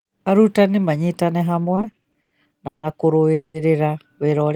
Arutani manyitane hamwe na kũrũĩrĩra wĩra